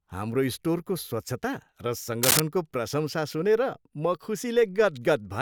हाम्रो स्टोरको स्वच्छता र सङ्गठनको प्रशंसा सुनेर म खुसीले गदगद